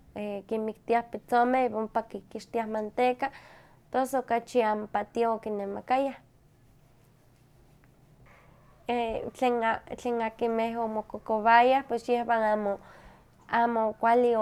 kinmiktiah pitzomeh iwan ompa kikixtiah manteca, tos okachi amo patioh okinemakayah. Tlen tlen akinmeh omokokowayah pues yehwan amo kualli